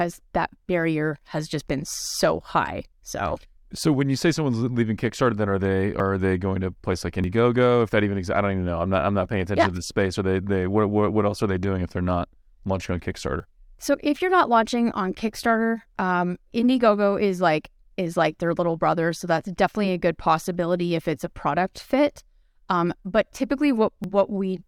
that barrier has just been so high. So. So when you say someone's leaving Kickstarter, then are they are they going to a place like Indiegogo? If that even exists, I don't even know. I'm not I'm not paying attention yeah. to the space. Are they they what, what what else are they doing if they're not launching on Kickstarter? So if you're not launching on Kickstarter, um, Indiegogo is like is like their little brother, so that's definitely a good possibility if it's a product fit. Um, but typically, what what we